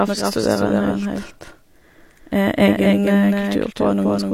etnografisk studere en heilt egen kultur på en